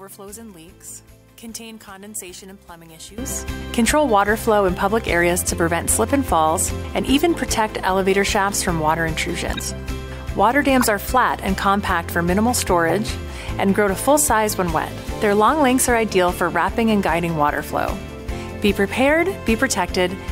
overflows and leaks, contain condensation and plumbing issues, control water flow in public areas to prevent slip and falls, and even protect elevator shafts from water intrusions. Water dams are flat and compact for minimal storage and grow to full size when wet. Their long lengths are ideal for wrapping and guiding water flow. Be prepared, be protected,